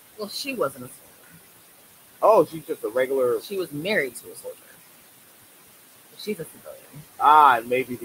Well, she wasn't a soldier. Oh, she's just a regular. She was married to a soldier, but she's a civilian. Ah, and maybe the